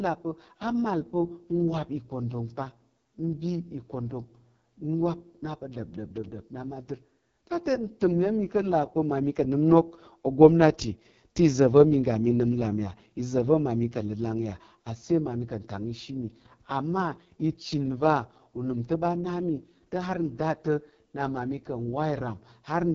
là pa̱ amal pa̱ nwap ikondon pa̱ u ɓa ikondon ma nwap na pa̱ dəpdəp dəp na ma ka̱t te, ntəm iya̱m mi ka̱ nlà pa̱ mmami ka̱ nəm inok ogumnati te iza̱ va̱ mi ga nənəm ka̱ ya iza̱ va̱ ma mi ka̱ le kang ya asa̱l mmami ka̱ tang ishi mi ama ichen va̱ unəm ta̱ ɓa na mi te har nda to mi ka̱ wa ram har